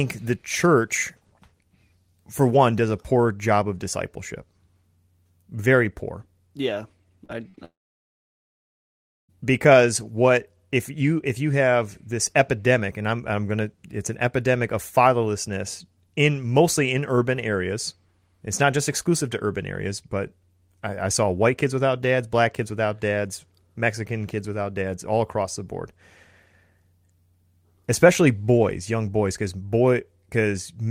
think the church for one, does a poor job of discipleship. Very poor. Yeah, I because what if you if you have this epidemic, and I'm I'm gonna it's an epidemic of fatherlessness in mostly in urban areas. It's not just exclusive to urban areas, but I, I saw white kids without dads, black kids without dads, Mexican kids without dads, all across the board. Especially boys, young boys, because boy because